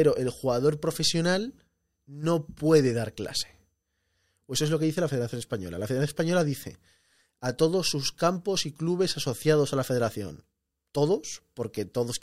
pero el jugador profesional no puede dar clase. Pues eso es lo que dice la Federación Española. La Federación Española dice a todos sus campos y clubes asociados a la federación. Todos, porque todos